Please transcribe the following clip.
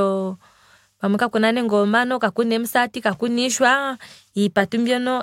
omano, kakuna nenge omisati. kakuna nenge omano kakuna iishwa, iipatu mbyono